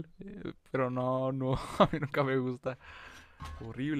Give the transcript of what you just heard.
eh, pero no no a mí nunca me gusta. Horrible